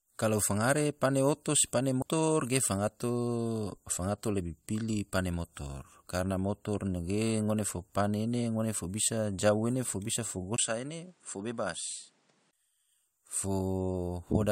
Kalo fangare pane oto se pane motor, ge fangato lebih pili pane motor, karna motor nege ngone fo pane ine ngone fo bisa jau ene, fo bisa gosa ene fo bebas, fo hoda